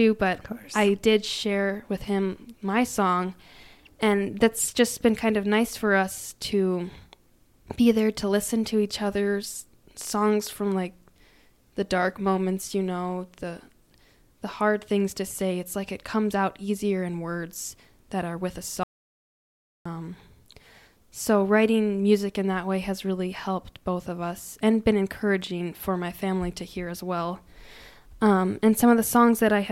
to, but I did share with him my song. And that's just been kind of nice for us to be there to listen to each other's songs from like the dark moments, you know, the the hard things to say. It's like it comes out easier in words that are with a song. Um, so writing music in that way has really helped both of us and been encouraging for my family to hear as well. Um, and some of the songs that I had